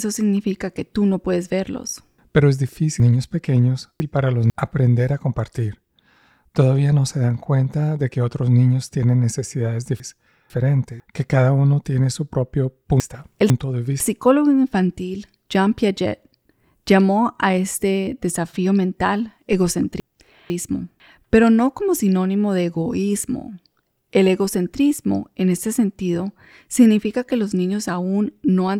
eso significa que tú no puedes verlos. Pero es difícil para los niños pequeños aprender a compartir. Todavía no se dan cuenta de que otros niños tienen necesidades diferentes que cada uno tiene su propio punto de vista. El psicólogo infantil Jean Piaget llamó a este desafío mental egocentrismo, pero no como sinónimo de egoísmo. El egocentrismo, en este sentido, significa que los niños aún no han